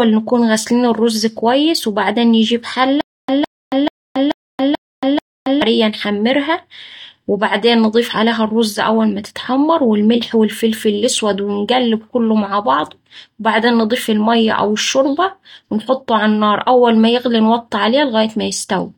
نكون غاسلين الرز كويس، وبعدين نجيب حلة الشعرية نحمرها وبعدين نضيف عليها الرز أول ما تتحمر والملح والفلفل الإسود ونقلب كله مع بعضه وبعدين نضيف الميا أو الشوربة ونحطه على النار أول ما يغلي نوطي عليه لغاية ما يستوي.